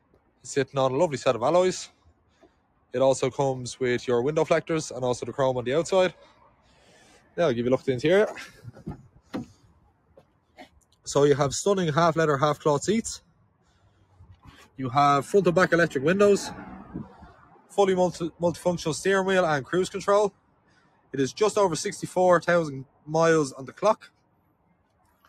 It's sitting on a lovely set of alloys. It also comes with your window flectors and also the chrome on the outside. Now I'll give you a look at the interior. So you have stunning half leather, half cloth seats you have front and back electric windows, fully multi multifunctional steering wheel and cruise control. It is just over 64,000 miles on the clock.